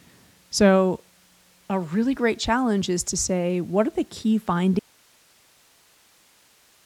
So, a really great challenge is to say, what are the key findings